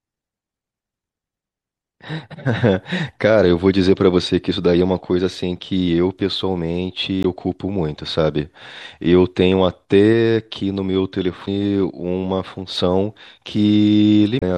Cara, eu vou dizer pra você que isso daí é uma coisa assim que eu pessoalmente preocupo muito, sabe? Eu tenho até aqui no meu telefone uma função que limita, né, a